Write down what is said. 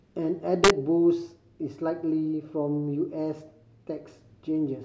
an added boost is likely from U S tax changes